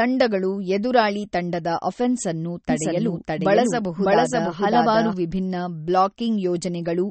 ತಂಡಗಳು ಎದುರಾಳಿ ತಂಡದ ಅಫೆನ್ಸ್ಅನ್ನು ತಡೆಯಲು ಬಳಸಬಹುದಾದ ಹಲವಾರು ವಿಭಿನ್ನ ಬ್ಲಾಕಿಂಗ್ ಯೋಜನೆಗಳೂ